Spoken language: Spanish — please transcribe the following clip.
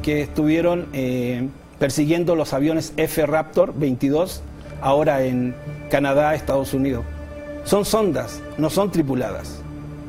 que, estuvieron eh, persiguiendo los aviones F Raptor 22, ahora en Canadá, Estados Unidos. Son sondas, no son tripuladas.